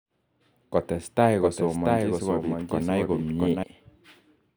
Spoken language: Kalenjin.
Kotestai kosomanchi sikopit konai komyee